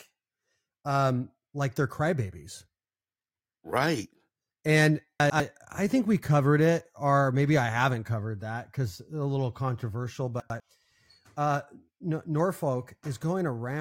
um like they're crybabies. Right. And I I think we covered it, or maybe I haven't covered that because a little controversial. But uh, N- Norfolk is going around